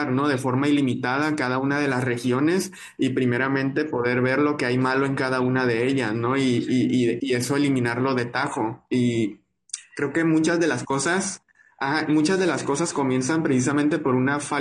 ¿no? De forma ilimitada cada una de las regiones y primeramente poder ver lo que hay malo en cada una de ellas, ¿no? Y, y, y, y eso eliminarlo de tajo. Y Creo que muchas de las cosas, ah, muchas de las cosas comienzan precisamente por una falta